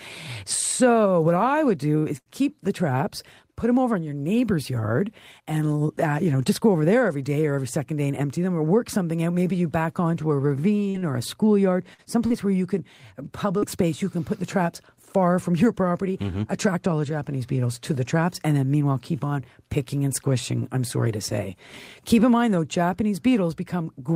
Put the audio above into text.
So what I would do is keep the traps, put them over in your neighbor's yard, and uh, you know just go over there every day or every second day and empty them, or work something out. Maybe you back onto a ravine or a schoolyard, someplace where you can uh, public space you can put the traps far from your property, mm-hmm. attract all the Japanese beetles to the traps, and then meanwhile keep on picking and squishing. I'm sorry to say. Keep in mind though, Japanese beetles become